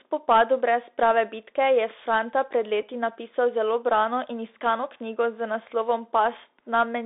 spopadu brez prave bitke je Franta pred leti napisal zelo brano in iskano knjigo z naslovom Past na